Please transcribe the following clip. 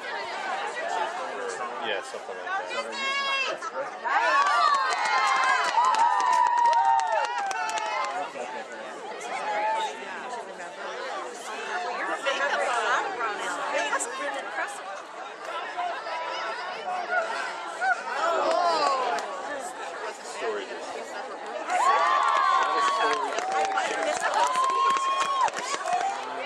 Yeah, something like that.